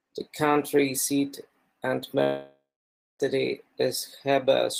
The county seat and city is Heber